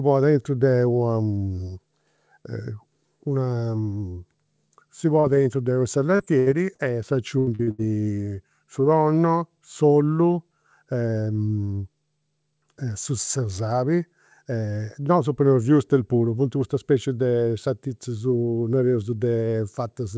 ponit aintru de una una, si ponit aintru de u' insalatieri e s'aciungit su tonno, s'ollu, sa sali, nosu poneus puru, funt custas specie de sartizzus, nareus de fatas,